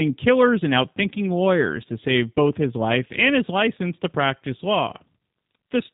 killers and outthinking lawyers to save both his life and his license to practice law. The